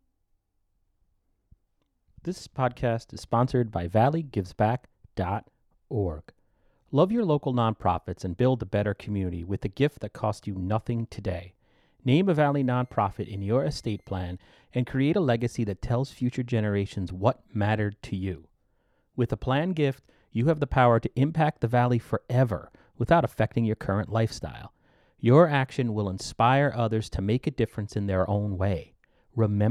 This podcast is sponsored by valleygivesback.org. Love your local nonprofits and build a better community with a gift that costs you nothing today. Name a Valley nonprofit in your estate plan and create a legacy that tells future generations what mattered to you. With a plan gift, you have the power to impact the Valley forever without affecting your current lifestyle. Your action will inspire others to make a difference in their own way. Remember